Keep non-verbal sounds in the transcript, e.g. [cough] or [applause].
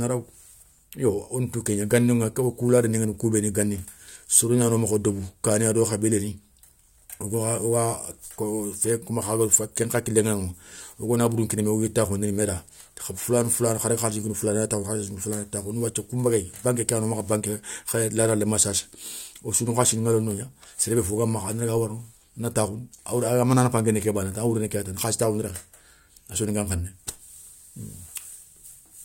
na ra woutou a na ra woutou. Yo wonatou kégna ganiŋa, wokou ladani ngagni kou béni gani soro gnano makha wo deubou, kani a do khabilani, owa [hesitation] wogui nabourou nkini mé wo gui takhoundini mé da. Foulani foulani khada khaliss nkini foulani a na dagui takhoundi wathia koun nbéguéye, banké ké yani wo makha banké ŋa khaya ladaléma sassa. Wo sou no khalssi loono nogna, séré bé fo ga makha a na daga wara noŋa a na takhoundi, a mana nafa na ké bana ta, a wouréna ké bana ta khalissi takhoundi rékhé a soninka nkhané.